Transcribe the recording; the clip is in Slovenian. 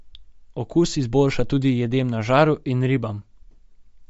Okus izboljša tudi jedem na žaru in ribam.